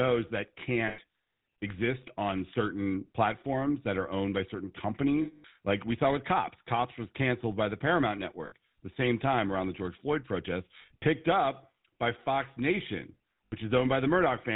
shows that can't exist on certain platforms that are owned by certain companies. Like we saw with Cops. Cops was canceled by the Paramount Network the same time around the George Floyd protests, picked up by Fox Nation, which is owned by the Murdoch